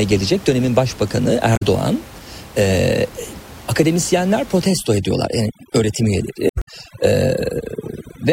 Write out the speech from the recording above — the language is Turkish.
gelecek dönemin başbakanı Erdoğan. E, akademisyenler protesto ediyorlar yani öğretim üyeleri. E,